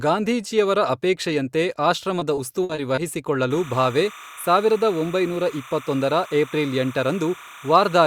ಗಾಂಧೀಜಿಯವರ ಅಪೇಕ್ಷೆಯಂತೆ ಆಶ್ರಮದ ಉಸ್ತುವಾರಿ ವಹಿಸಿಕೊಳ್ಳಲು, ಭಾವೆ, ಸಾವಿರದ ಒಂಬೈನೂರ ಇಪ್ಪತ್ತೊಂದರ ಏಪ್ರಿಲ್ ಎಂಟರಂದು ವಾರ್ಧಾಗೆ